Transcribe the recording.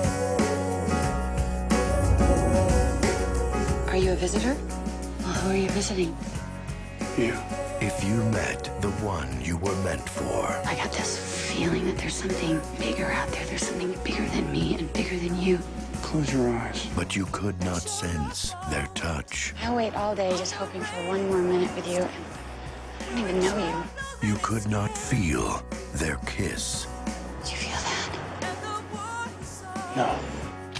a visitor? Well, who are you visiting? You. If you met the one you were meant for. I got this feeling that there's something bigger out there. There's something bigger than me and bigger than you. Close your eyes. But you could not sense their touch. I wait all day just hoping for one more minute with you. I don't even know you. You could not feel their kiss. you feel that? No